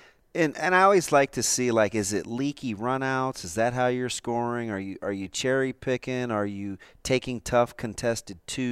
And, and I always like to see like is it leaky runouts? Is that how you're scoring? Are you are you cherry picking? Are you taking tough contested